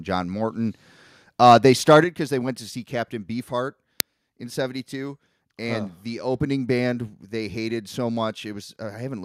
John Morton. Uh, they started because they went to see Captain Beefheart in '72, and huh. the opening band they hated so much. It was uh, I haven't